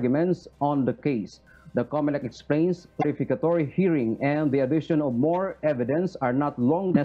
arguments on the case. The Comelec explains clarificatory hearing and the addition of more evidence are not longer